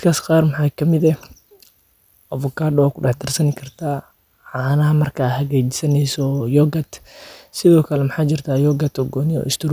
qaar maxaa kamid ah avocado waa ku dhex tirsan kartaa caanaa markaa hagay jisanyi soo yoogat. Sidoo kale maxaa jirta yoogat oo gooniyo